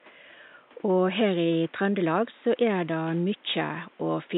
Og her i Trøndelag så er det mye å